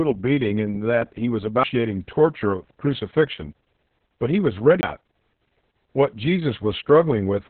beating and that he was about excruciating torture of crucifixion, but he was ready that. What Jesus was struggling with